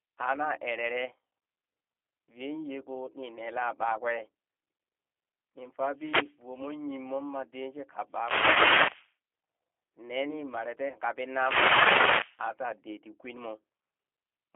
aa na erere vee yee koo nii nee la ɓakwee nin faabii voo mon yim mon ma de shii kpab ɓakwenu neninmare teen kpaɓi namoo a taa dee tii kwinmoo